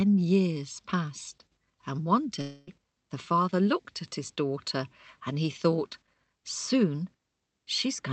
years passed. And one day the father looked at his daughter and he thought, Soon she's going